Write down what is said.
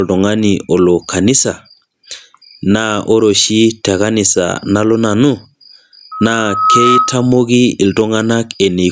oltungani olo kanisa. naa ore oshi te kanisa nalo nanu naa kitamoki iltungank eneiko